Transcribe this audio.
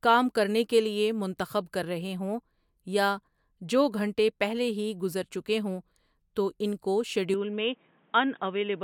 کام کرنے کے لیے منتخب کر رہے ہوں یا جو گھنٹے پہلے ہی گزر چکے ہوں تو ان کو شیڈول میں 'ان اویلبل'